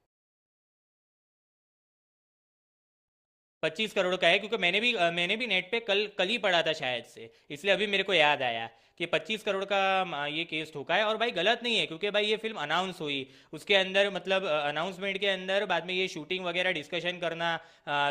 पच्चीस करोड़ का है क्योंकि मैंने भी अ, मैंने भी नेट पे कल कल ही पढ़ा था शायद से इसलिए अभी मेरे को याद आया कि पच्चीस करोड़ का अम, अ, ये केस ठोका है और भाई गलत नहीं है क्योंकि भाई ये फिल्म अनाउंस हुई उसके अंदर मतलब अनाउंसमेंट के अंदर बाद में ये शूटिंग वगैरह डिस्कशन करना अ,